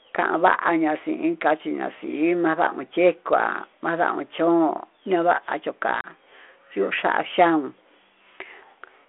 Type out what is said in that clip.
ka'a kaña'a xhín xhiña xhín madaña'a, chekuá mada'a chón ña'a va'a choka'a yo'o xhia xhian